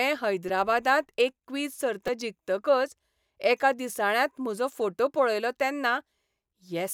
हैदराबादांत एक क्विझ सर्त जिखतकच एका दिसाळ्यांत म्हजो फोटो पळयलो तेन्ना